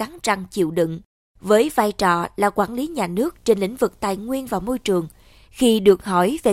cắn răng chịu đựng. Với vai trò là quản lý nhà nước trên lĩnh vực tài nguyên và môi trường, khi được hỏi về